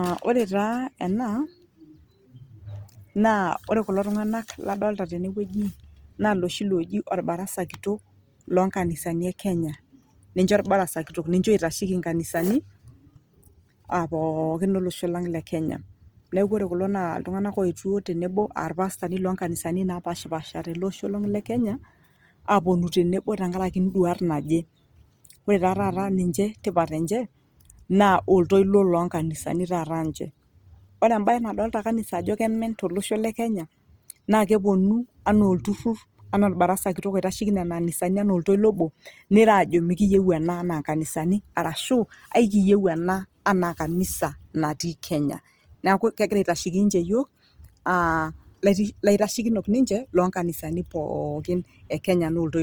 Ore taa ena naa ore kulo tungana ladolita tene wueji naa loshi looji orbarasa kitok loo kanisani e kenya ninche orbarasa kitok nincheo itasheki nkanisani aah pooki olosho lang le kenya. Neaku ore kulo tungana naa ooponu te nebo aah rpastani loo kanisani na pashipasha te le osho lang le kenya aponu te nebo nkaraki iduat naje. Ore taata niche tipat enye naa oltoilo loo kanisani taata ninche. Ore ebae nadolita kanisa ajo kemen to losho le kenya naa keponu anaa olturur anaa orbarasa kitok oitasheki nena anisani anaa oltoilo obo, neiro ajo mikiiyieu ena anaa kanisani arashu ekiiyieu ena anaa kanisani naati kenya. Neaku kegira autaa yiook aah laitashekino ninche loo kanisani pooki e kenya oltoilo